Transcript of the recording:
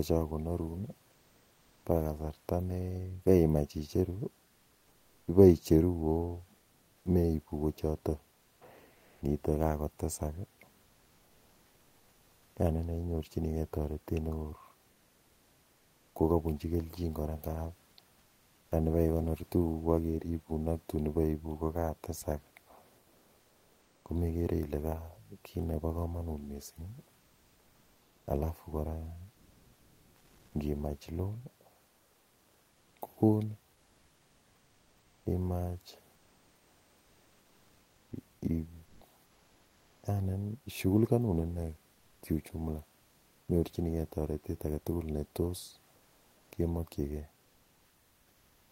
ak kokonorun ii agoi kasarta negemach icheru, iboicheru ago meibu kochoton, iniite ko kagotesak ii yani inei inyorjinigen toretet neo kkabunji keljin kora ngab yani kiibekonor tugukuk akeribun ii ak tun iboiibu kogatesak komegere ile kit nemakomonut mising, alafu kora ngimach loan kogonin, yani shugulikanun inei kiujumla, inyorchinigen toretet agetugul netos kemokyigen,